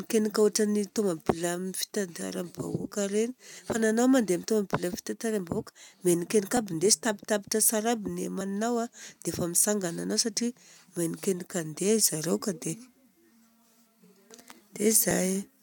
menikenika ohatra ny amin'ny tomobile fitateram-bahoaka ireny. Fa na anao mandeha amin'ny tomobile fitateram-bahoaka menikenika aby, ndre tsy tapitapitra aby ny amaninao a, dia efa mitsangana anao satria menikenika andeha arizareo kade. Dia izay!